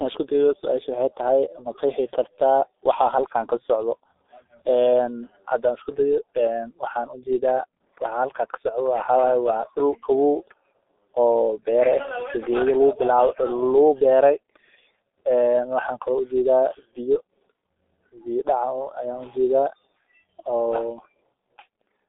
isku dayo waxaa waye suasha ma qeexi kartaa waxa halkan kasocdo waxaan ujeeda dul beera ah ama geeda lagu abuure biya Ayaan sido